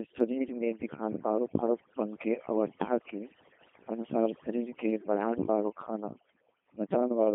शरीरमे दिखान बारो फरक पनके अवस्थाके अनुसार शरीर के बढान बारो खाना बचान बारो